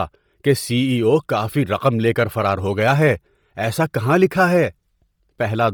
کہ C E O کافی رقم لے کر فرار ہو گیا ہے۔ ایسا کہاں لکھا ہے؟ (پہلا